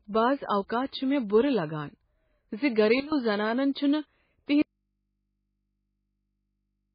بعض اوقات چُھ مےٚ بُرٕ لگان ز گھریلو زنانن چھنہٕ تہنٛزِ